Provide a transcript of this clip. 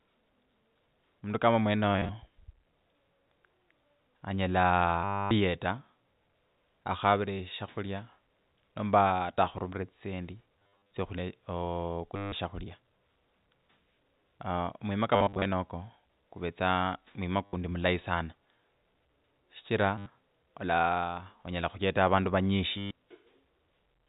mundu kama omwenoyo, anyela khukhuyeta akhakhuvire eshakhulya nomba ata akhurumire etsisendi otsye okhule okule shakhulya. Alah mwima kama okwenoko kuvetsa mwima kundi mulayi sana shichira ola onyela khuyeta vandu vanyishi